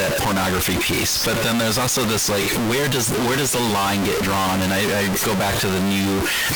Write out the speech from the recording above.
that pornography piece, but then there's also this like where does where does the line get drawn? And I, I go back to the new I